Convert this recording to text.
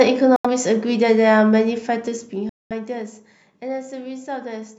economist agreed there many factors behind this and as a result there is